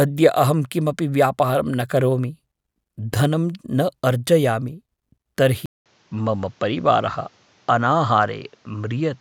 अद्य अहं किमपि व्यापारं न करोमि, धनं न अर्जयामि, तर्हि मम परिवारः अनाहारे म्रियते।